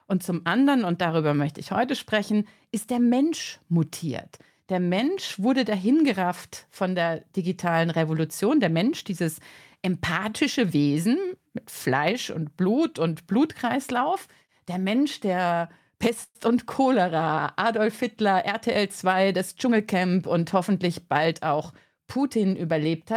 Und zum anderen, und darüber möchte ich heute sprechen, ist der Mensch mutiert. Der Mensch wurde dahingerafft von der digitalen Revolution. Der Mensch, dieses empathische Wesen mit Fleisch und Blut und Blutkreislauf. Der Mensch, der Pest und Cholera, Adolf Hitler, RTL 2, das Dschungelcamp und hoffentlich bald auch Putin überlebt